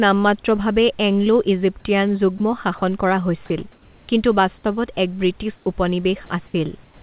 নামমাত্ৰভাৱে Anglo Egyptian যুগ্মশাসন কৰা হৈছিল কিন্তু বাস্তৱত এক ব্ৰিটিছ উপনিৱেশ আছিল।